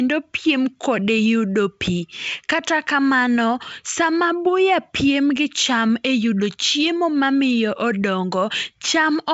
kendo piem kode yudo pii. Kata kamano sama buya piem gi cham e yudo chiemo mamiyo odongo, cham